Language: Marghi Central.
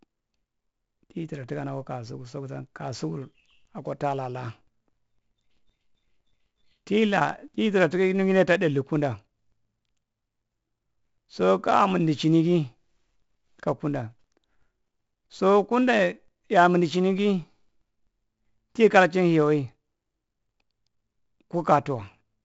ti tra tikanaa kwa kasuku cotan kasuku akwa talla tilaa titra tina niningi ita tdilli kuuda so ka; amindi chiniki ka kuda so kwuda ya’amindi chiniki ki kalachin hiyawae ku kaatuna